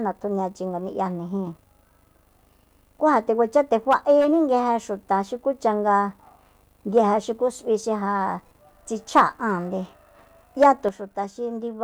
natjuniachi nagani'yajni jíin ku ja nde kuacha nde fa'éni xuta xukucha nga nguije xuku s'ui xi ja tsichjáa áande 'ya tu xuta xi ndiba